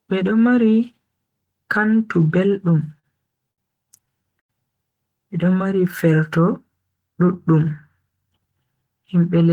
Bedo mari kantu beldum, bedo mari ferto duddum. Himbe